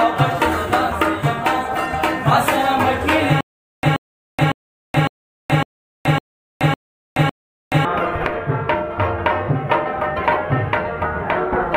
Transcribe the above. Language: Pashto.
Yeah.